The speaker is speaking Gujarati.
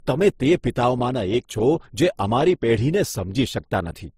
તમે તે પિતાઓમાંના એક છો જે અમારી પેઢીને સમજી શકતા નથી.